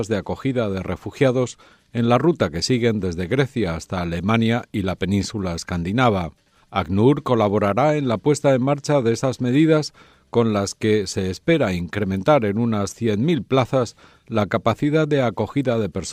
de acogida de refugiados en la ruta que siguen desde Grecia hasta Alemania y la península escandinava. ACNUR colaborará en la puesta en marcha de esas medidas con las que se espera incrementar en unas 100.000 plazas la capacidad de acogida de